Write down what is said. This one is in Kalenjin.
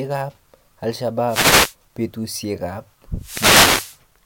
Alshabaab betusiekab Moi